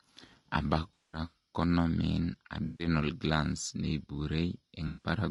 abakora konomen adrenal glands, neiburei en baragut